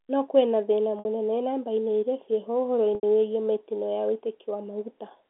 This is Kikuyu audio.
No kuina thina mũnene namba-ini iria ciiho uhoro-ini wigie mitino ya ũitiki wa maguta.